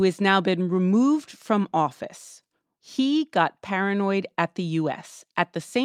has now been removed from office. He got paranoid at the US at the same